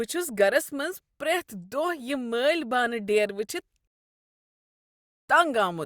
بہٕ چھس گرس منٛز پریتھ دۄہہ یم مٲلہٕ بانہٕ ڈیر وٕچھتھ تنٛگ آمت۔